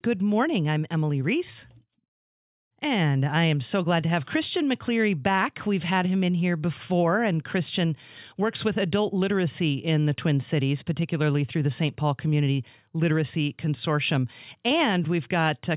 Good morning. I'm Emily Reese. And I am so glad to have Christian McCleary back. We've had him in here before, and Christian works with adult literacy in the Twin Cities, particularly through the St. Paul Community Literacy Consortium. And we've got a